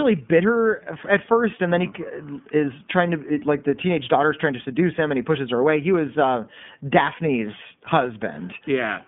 really bitter at first, and then mm. he hmm. is trying to like the teenage daughter's trying to seduce him, and he pushes her away. He was uh, Daphne's husband. Yeah.